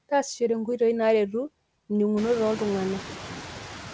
Taasishore nkoitoi naaretu ining'unot ooltung'anak.